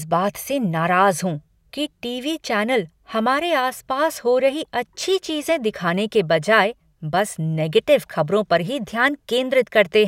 बात से नाराज़ हूँ कि टीवी चैनल हमारे आसपास हो रही अच्छी चीज़ें दिखाने के बजाय बस नेगेटिव खबरों पर ही ध्यान केंद्रित करते